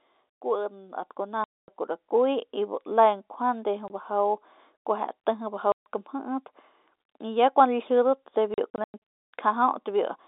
kuin at kuna rakuy y bu le njuande jut bajau tiji mjau skamjiit y ya kuandu laljidat de biu kane nkjajaut biu